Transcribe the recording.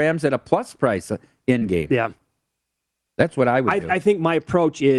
Rams at a plus price uh, in game. Yeah. That's what I would I, do. I think my approach